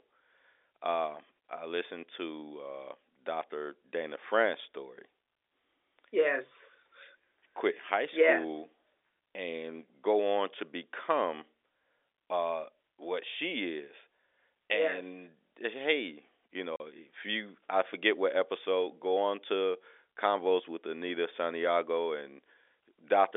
Uh, I listened to uh, Dr. Dana France's story. Yes. Quit high school yes. and go on to become uh, what she is. And yes. hey, you know, if you, I forget what episode, go on to Convos with Anita Santiago and Dr.